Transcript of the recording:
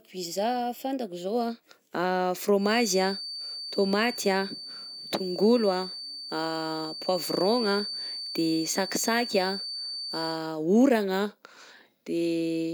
pizza fantako zô a: frômazy a, tomaty a, tongolo a, poivron-gna, de sakisaky a, oragna, de